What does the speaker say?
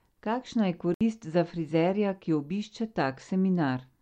Kakšna je korist za frizerja, ki obišče tak seminar?